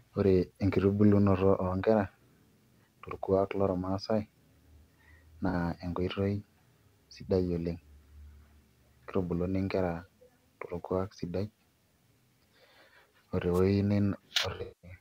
Ore enkitubulunoto oonkera torkuak lormaasai naa enkoitooi sidai oleng' kitubuluni nkera torkuak sidai oo tenkoitoi